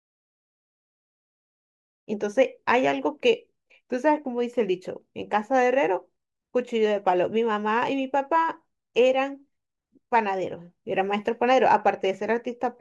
comidas con las que yo puedo hornear. Entonces, hay algo que, tú sabes cómo dice el dicho, en casa de herrero, cuchillo de palo. Mi mamá y mi papá eran panadero, era maestro panadero. Aparte de ser artista